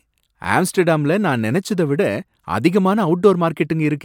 ஆம்ஸ்டர்டாம்ல நான் நினைச்சத விட அதிகமான அவுட்டோர் மார்க்கெட்டுங்க இருக்கே!